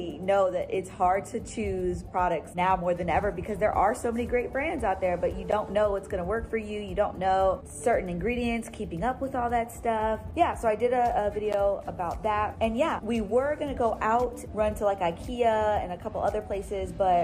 know that it's hard to choose products now more than ever because there are so many great brands out there, but you don't know what's gonna work for you you, you don't know certain ingredients, keeping up with all that stuff. Yeah, so I did a, a video about that. And yeah, we were gonna go out, run to like Ikea and a couple other places, but